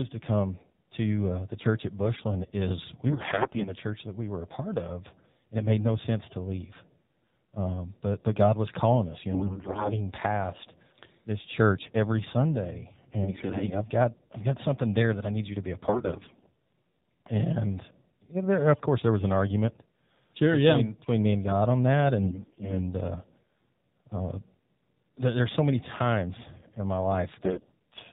to come to uh, the church at bushland is we were happy in the church that we were a part of and it made no sense to leave um, but but god was calling us you know we were driving past this church every sunday and he said hey i've got i've got something there that i need you to be a part of and yeah, there, of course, there was an argument. Sure, between, yeah, between me and God on that, and and uh, uh, there, there's so many times in my life that